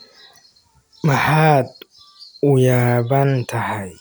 Maxaad u yaabban tahay?